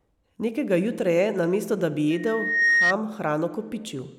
Nekega jutra je, namesto da bi jedel, Ham hrano kopičil.